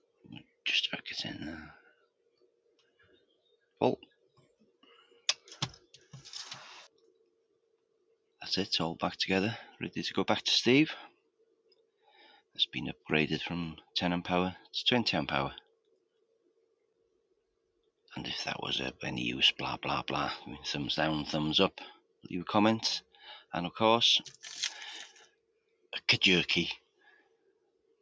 Just about get in there. Volt. Oh. That's it, all back together. Ready to go back to Steve. There's been a upgraded from 10 amp power to 20 amp power, and if that was of any use blah blah blah thumbs down thumbs up leave a comment and of course a kajerky